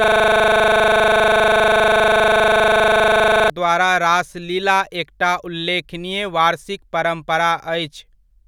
द्वारा रासलीला एकटा उल्लेखनीय वार्षिक परम्परा अछि।